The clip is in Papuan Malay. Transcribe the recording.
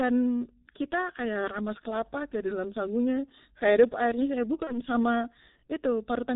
bukan kita kaya ramas kelapa kaya di dalam sagunya kaya de pu airnya bukan sama itu parutan